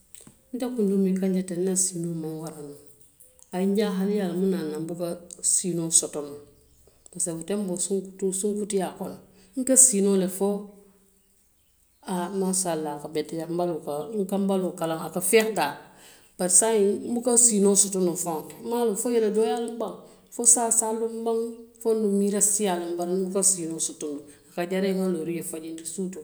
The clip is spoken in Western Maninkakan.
Nte kundiŋo miŋ i ka n je teŋ n na siinoo maŋ wara nuŋ a ye n jaahaliyaa le muŋ ne ye a tinna n buka siinoo soto noo pasiko wo tenboo sunkutu, sunkutuyaa kono, n ka siinoo fo aa maasalaahu a ka beteyaa n baloo ka beteyaa n baloo ka beteyaa n ka baloo kalŋo a ka feehe daali loŋ bari saayiŋ, n buka siinoo soto noo faŋo ke n maŋ a loŋ fo yele dooyaa loŋ baŋ fo saasaa loŋ baŋ fo duŋ miira siyaa loŋ bari n buka siinoo soto noo a jari n ŋa loorio fajindi suutoo